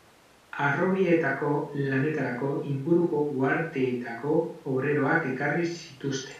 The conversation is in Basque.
Harrobietako lanetarako inguruko uharteetako obreroak ekarri zituzten.